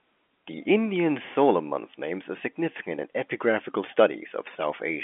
The Indian solar month names are significant in epigraphical studies of South Asia.